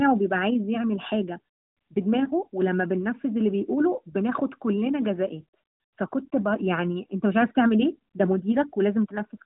وبيبقى عايز يعمل حاجه بدماغه ولما بننفذ اللي بيقوله بناخد كلنا جزاءات فكنت ب... يعني انت مش عارف تعمل ايه ده مديرك ولازم تنفذ